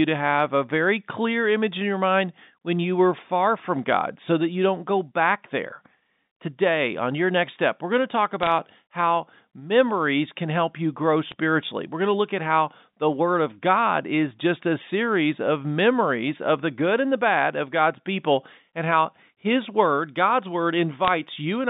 to have a very clear image in your mind when you were far from God so that you don't go back there. Today, on your next step, we're going to talk about how memories can help you grow spiritually. We're going to look at how the Word of God is just a series of memories of the good and the bad of God's people and how his word, God's word, invites you and